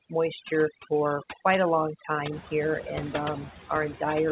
moisture for quite a long time here and um, are in dire